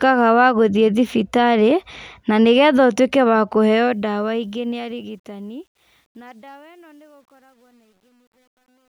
wa gũthiĩ thibitarĩ, na nĩgetha ũtuĩke wa kũheo ndawa ingĩ nĩ arigitani, na ndawa ĩno nĩgũkoragwo na ingĩ mĩthemba